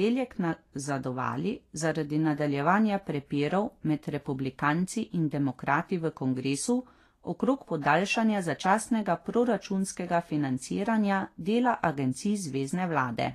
nazadovali zaradi nadaljevanja prepirov med republikanci in demokrati v kongresu okrog podaljšanja začasnega proračunskega financiranja dela agencij zvezne vlade.